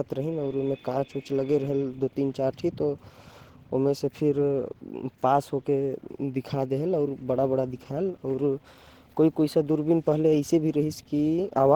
चार ठो कांच लगे रहेल जेकर वजह से दूर के चीज़। पास म दिखथे अउ बड़का